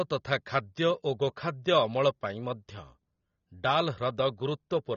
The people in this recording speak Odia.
ତଥା ଖାଦ୍ୟ ଓ ଗୋଖାଦ୍ୟ ଅମଳ ପାଇଁ ମଧ୍ୟ ଡାଲ୍ ହ୍ରଦ ଗୁରୁତ୍ୱପୂର୍ଣ୍ଣ